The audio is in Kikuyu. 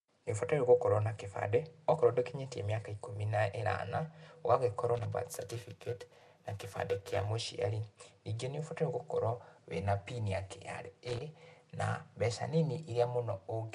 Nĩ ũbataire gũkorwo na kĩbandĩ, okorwo ndũkinyĩtie mĩaka ikũmi na ĩnana, ũgagĩkorwo na birth certificate, na kĩbandĩ kĩa mũciari. Ningĩ nĩ ũbataire gũkorwo wĩna bini ya KRA na mbeca nini iria mũno